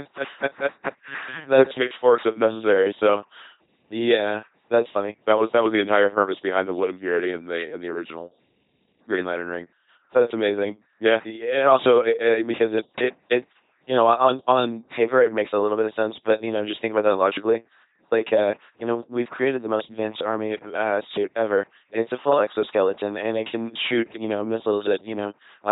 That's with pitchforks if necessary. So yeah, that's funny. That was that was the entire purpose behind the wood impurity and the and the original Green Lantern ring. That's amazing. Yeah, and also it, it, because it it it you know on on paper it makes a little bit of sense, but you know just think about that logically. Like, uh, you know, we've created the most advanced army uh, suit ever. It's a full exoskeleton, and it can shoot, you know, missiles at, you know,